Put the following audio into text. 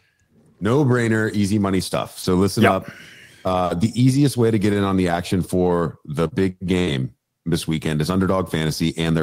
no brainer, easy money stuff. So listen yep. up. Uh, the easiest way to get in on the action for the big game this weekend is Underdog Fantasy and their